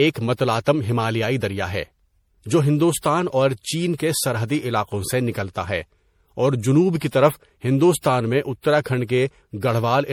ایک متلاطم ہمالیائی دریا ہے جو ہندوستان اور چین کے سرحدی علاقوں سے نکلتا ہے اور جنوب کی طرف ہندوستان میں اتراکھنڈ کے گڑھوال